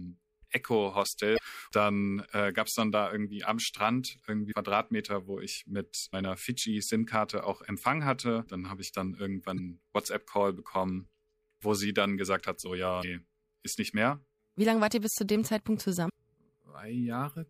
echo hostel Dann äh, gab es dann da irgendwie am Strand irgendwie Quadratmeter, wo ich mit meiner Fiji-SIM-Karte auch Empfang hatte. Dann habe ich dann irgendwann diesen WhatsApp-Call bekommen, wo sie dann gesagt hat, so ja, nee, ist nicht mehr. Wie lange wart ihr bis zu dem Zeitpunkt zusammen? Zwei Jahre,